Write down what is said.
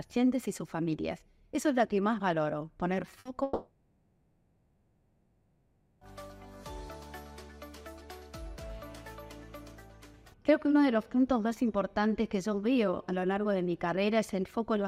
pacientes y sus familias. Eso es lo que más valoro, poner foco Creo que uno de los puntos más importantes que yo veo a lo largo de mi carrera es el foco en los